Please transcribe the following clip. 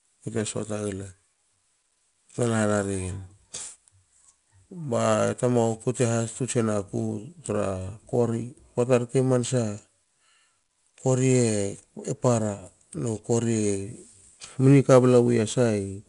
bte sota gle bte halhala regen. Ba tamaguku te hatots senaku tra kori pota rke i mansa a kori e para nu kori mni kabla wi yasa